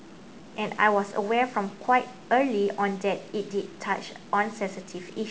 and I was aware from quite early on that it did touch on sensitive